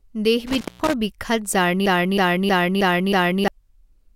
দেশ বিখ্যাত জাৰ্ণিলত